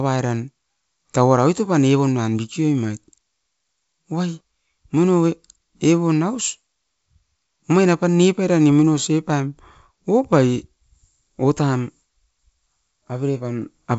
mavai ran tauara oito pan bikioi mait, moino